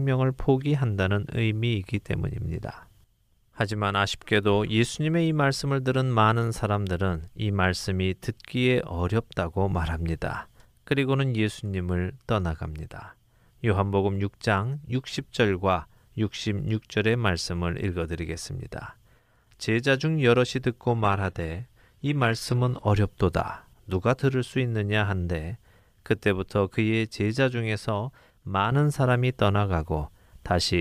생명을 포기한다는 의미이기 때문입니다. 하지만 아쉽게도 예수님의 이 말씀을 들은 많은 사람들은 이 말씀이 듣기에 어렵다고 말합니다. 그리고는 예수님을 떠나갑니다. 요한복음 6장 60절과 66절의 말씀을 읽어드리겠습니다. 제자 중 여럿이 듣고 말하되 이 말씀은 어렵도다. 누가 들을 수 있느냐 한데 그때부터 그의 제자 중에서 많은 사람이 떠나가고 다시